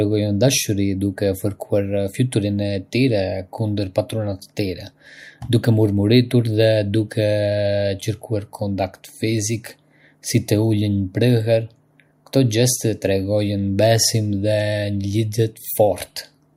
tregojnë dashuri duke fërkuar fytyrën e tyre kundër patrunat të tyre, duke murmuritur dhe duke kërkuar kontakt fizik, si të ulen në prehër. Këto gjeste tregojnë besim dhe një lidhje të fortë.